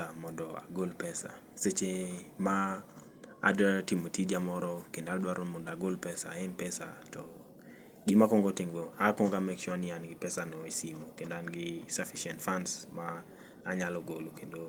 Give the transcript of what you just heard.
mondo agol pesa. Seche ma adwa timo tija moro, kendo adwaro mondo agol pesa e mpesa to gima akwongo timo, akwongo a make sure ni an gi pesa no e sime kendo an gi sufficient funds ma anyalo golo kendo